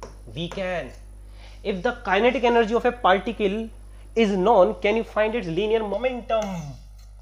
we can if the kinetic energy of a particle is known can you find its linear momentum